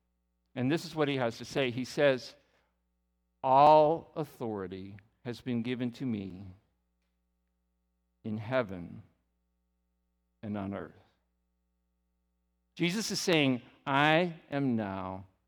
And this is what he has to say. He says, All authority has been given to me in heaven and on earth. Jesus is saying, I am now